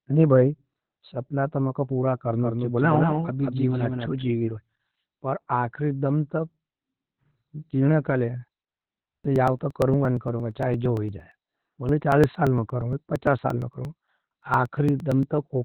नहीं भाई, सप्ला तमको पूरा करनोच्चे, बोला हूँ अभी जीवन अच्छो जीवी रोई। पर आखरी दम तक जीवन कले, तो याओ तक करूँगा न करूँगा, चाहिए जो होई जाए। बले चालीस साल में करूँगा, पचास साल में करूँगा, आखरी दम तक